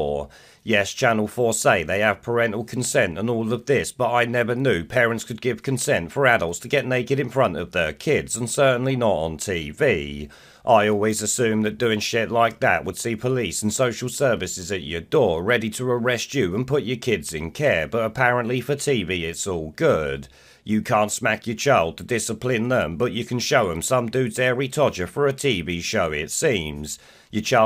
law. Yes, Channel 4 say they have parental consent and all of this, but I never knew parents could give consent for adults to get naked in front of their kids, and certainly not on TV. I always assumed that doing shit like that would see police and social services at your door ready to arrest you and put your kids in care, but apparently for TV it's all good. You can't smack your child to discipline them, but you can show 'em some dude's airy todger for a TV show, it seems. Your child